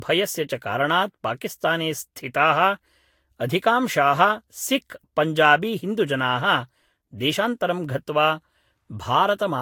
भयस्य च कारणात् पाकिस्ताने स्थिताः अधिकांशाः सिख् पञ्जाबी हिन्दुजनाः देशान्तरं गत्वा भारतमाजगाम